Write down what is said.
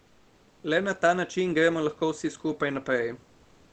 Le na ta način gremo lahko vsi skupaj naprej.